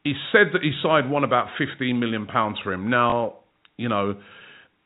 he said that his side won about 15 million pounds for him. Now, you know,